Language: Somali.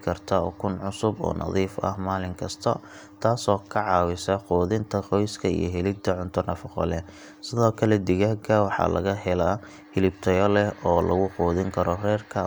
kartaa ukun cusub oo nadiif ah maalin kasta taasoo ka caawisa quudinta qoyska iyo helidda cunto nafaqo leh. Sidoo kale digaagga waxaa laga helaa hilib tayo leh oo lagu quudin karo reerka